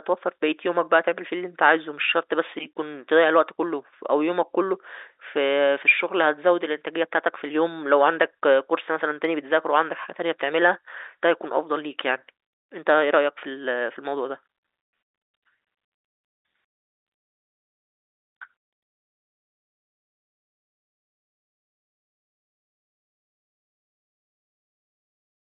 توفر في بقية يومك بقى تعمل فيه اللي انت عايزه مش شرط بس يكون تضيع الوقت كله في او يومك كله في في الشغل هتزود الانتاجية بتاعتك في اليوم لو عندك كورس مثلا تاني بتذاكره وعندك حاجة تانية بتعملها ده هيكون افضل ليك يعني انت ايه رأيك في ال- في الموضوع ده